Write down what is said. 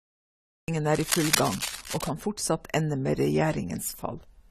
Opprullingen er i full gang, og kan fortsatt ende med regjeringens fall.